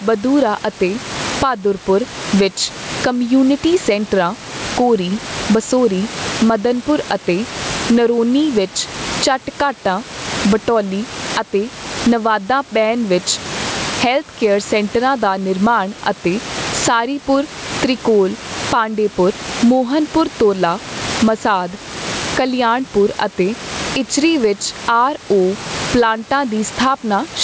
ਬਦੂਰਾ ਅਤੇ ਭਾਦੁਰਪੁਰ ਵਿੱਚ ਕਮਿਊਨਿਟੀ ਸੈਂਟਰਾਂ, ਕੋਰੀ, ਬਸੌਰੀ, ਮਦਨਪੁਰ ਅਤੇ ਨਰੌਨੀ ਵਿੱਚ ਚਟ ਘਾਟਾਂ, ਭਟੌਲੀ ਅਤੇ ਨਵਾਦਾ ਬੇਨ ਵਿੱਚ ਹੈਲਥਕੇਅਰ ਸੈਂਟਰਾਂ ਦਾ ਨਿਰਮਾਣ ਅਤੇ ਸਾਰੀਪੁਰ, ਤ੍ਰਿਕੌਲ, ਪਾਂਡੇਪੁਰ, ਮੋਹਨਪੁਰ ਤੋਲਾ, ਮਸਾਦ, ਕਲਿਆਣਪੁਰ ਅਤੇ ਇਚਰੀ ਵਿੱਚ ਆਰ ਓ ਪਲਾਂਟਾਂ ਦੀ ਸਥਾਪਨਾ